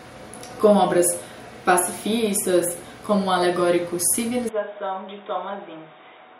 com obras pacifistas, como o alegórico Civilização de Thomas Ince.